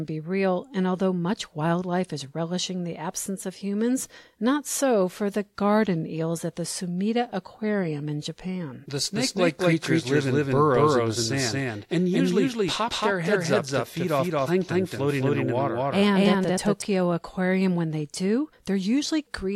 be real, and although much wildlife is relishing the absence of humans, not so for the garden eels at the Sumida Aquarium in Japan. The snake like creatures live in burrows in the sand and usually pop their heads up to feed off plankton floating in the water. And at the Tokyo Aquarium, when they do, they're usually greeted